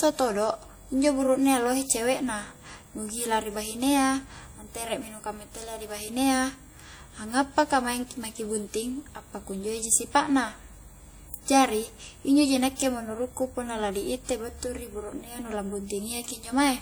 todo injo buruknea lohe cewek na, nu gila ri bahinea, nteremi nu kametelea ri bahinea angappa ka maing ki-maing ki bunting appakunjoi ji sipa' na, jari injo ji nakke menurukku punna la di itte battu ri buruknea nu lambuntingia ki injo mae